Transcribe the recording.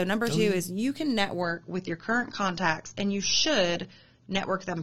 number two is you can network with your current contacts and you should network them